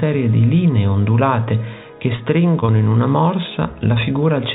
serie di linee ondulate che stringono in una morsa la figura al